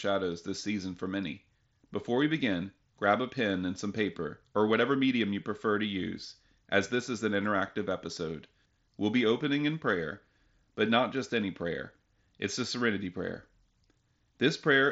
overshadows this season for many. Before we begin, grab a pen and some paper, or whatever medium you prefer to use, as this is an interactive episode. We'll be opening in prayer, but not just any prayer. It's the Serenity Prayer. This prayer